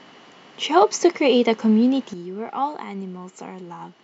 she hopes to create A community where all animals are loved